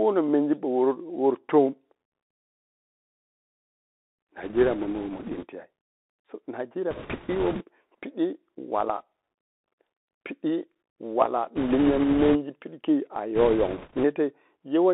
kono mengi boh moroh wor tom nigeria momi weh muɓi tiya so nigeria piɓɓi woh piɓɓi wallah piɓɓi walla lenya menfi piɓɓi a yong-yoghun minete-